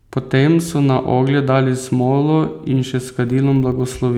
Potem so na oglje dali smolo in še s kadilom blagoslovili.